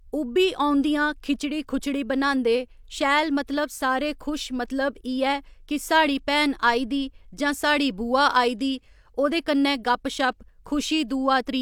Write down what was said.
उब्भी औंदियां खिचड़ी खुचड़ी बनांदे शैल मतलब सारे खुश मतलब इयै कि साढ़ी भैन आई दी जां साढ़ी बुआ आई दी ओह्कन्नै गप्प शप्प, खुशी दूआ